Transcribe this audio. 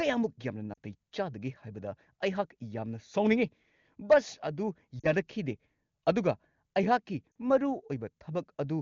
ꯀꯌꯥꯝꯃꯨꯛ ꯌꯥꯝꯅ ꯅꯥꯇꯩ ꯆꯥꯗꯒꯦ ꯍꯥꯏꯕꯗ ꯑꯩꯍꯥꯛ ꯌꯥꯝꯅ ꯁꯥꯎꯅꯤꯡꯉꯤ ꯫ ꯕꯁ ꯑꯗꯨ ꯌꯥꯔꯛꯈꯤꯗꯦ ꯑꯗꯨꯒ ꯑꯩꯍꯥꯛꯀꯤ ꯃꯔꯨꯑꯣꯏꯕ ꯊꯕꯛ ꯑꯗꯨꯁꯨ